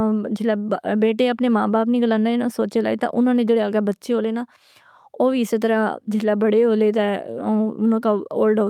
جلے بیٹے اپنے ماں باپ نہیں گلاں نئ نہ سوچے لائے تہ اناں نے جیڑے اگے بچے ہو لے نہ، او وی اسے طرح جسلے بڑے ہولے تہ او اناں کا اولڈ